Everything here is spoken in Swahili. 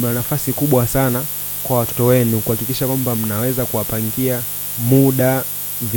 mna nafasi kubwa sana kwa watoto wenu kuhakikisha kwamba mnaweza kuwapangia muda